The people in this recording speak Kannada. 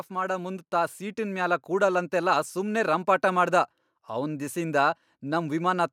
ಆಫ್ ಮಾಡಮುಂದ್ ತಾ ಸೀಟಿನ್ ಮ್ಯಾಲ ಕೂಡಲ್ಲಂತೆಲ್ಲಾ ಸುಮ್ನೆ ರಂಪಾಟ ಮಾಡ್ದಾ, ಅವ್ನ್ ದೆಸಿಂದ ನಮ್ ವಿಮಾನ